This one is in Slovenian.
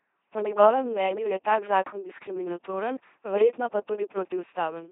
Po njegovem mnenju je tak zakon diskriminatoren, verjetno pa tudi protiustaven.